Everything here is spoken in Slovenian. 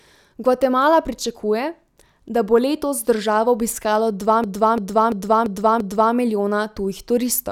Gvatemala pričakuje, da bo letos državo obiskalo dva milijona tujih turistov,